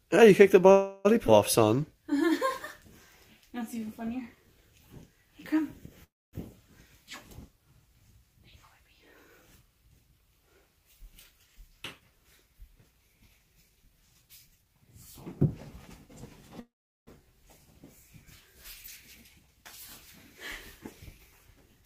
Yeah, you kicked the body pillow off, son. That's even funnier.